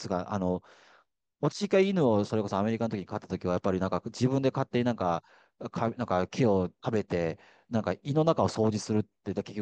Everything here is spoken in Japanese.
つうか、あの、私が犬をそれこそアメリカの時に飼った時は、やっぱりなんか自分で勝手になんか、か、なんか木を食べて、なんか胃の中を掃除するって、結